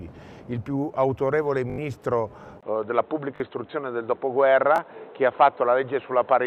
Il più autorevole ministro eh, della pubblica istruzione del dopoguerra che ha fatto la legge sulla